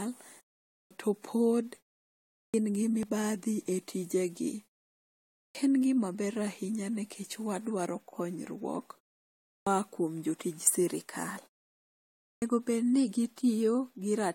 to pod gin gi mibadhi e tije gi. en gima ber ahinya nikech wadwaro konyruok moa kuom jotij sirkal. Onego bed ni gitiyo gi